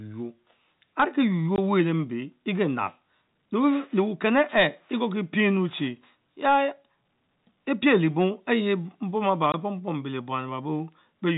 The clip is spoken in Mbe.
your anicki yuor your weh le mbe eger nab leh uken ehh ehh igorkiebienu chie ya epiele bong eyeh bom abgh be pom pom mbe le buan ebabo